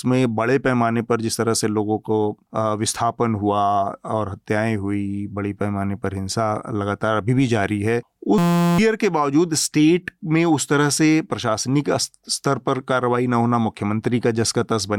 उसमें बड़े पैमाने पर जिस तरह से लोगों को विस्थापन हुआ और हत्याएं हुई बड़ी पैमाने पर हिंसा लगातार अभी भी जारी है उस फेलियर के बावजूद स्टेट में उस तरह से प्रशासनिक स्तर पर कार्रवाई न होना मुख्यमंत्री का जस का तस बने